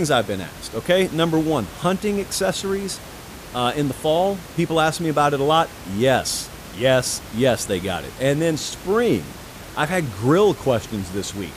I've been asked, okay? Number 1, hunting accessories uh, in the fall, people ask me about it a lot. Yes, yes, yes, they got it. And then spring, I've had grill questions this week